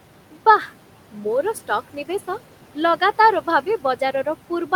ବାଃ, ମୋର ଷ୍ଟକ୍ ନିବେଶ ଲଗାତାର ଭାବେ ବଜାରର